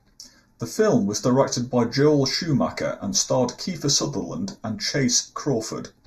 The film was directed by Joel Schumacher and starred Kiefer Sutherland and Chace Crawford.